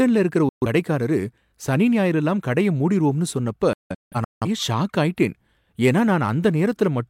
லண்டன்ல இருக்கற கடைக்காரரு சனி ஞாயிறுலாம் கடைய மூடிருவோம்னு சொன்னப்போ நான் அப்படியே ஷாக்காயிட்டேன், ஏன்னா நான் அந்த நேரத்துல